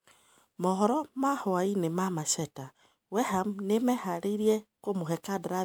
(Mohoro ma-hũainĩ ma-Macheta) Weham nĩmeharĩirie kũmũhe kandarathi